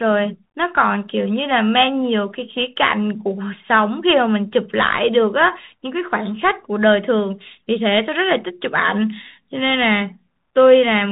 Rồi nó còn kiểu như là mang nhiều cái khía cạnh của cuộc sống khi mà mình chụp lại được á, những cái khoảnh khắc của đời thường. Vì thế tôi rất là thích chụp ảnh. Cho nên là tôi là